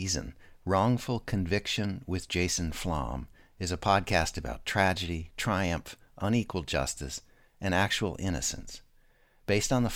season, Wrongful Conviction with Jason Flom is a podcast about tragedy, triumph, unequal justice, and actual innocence. Based on the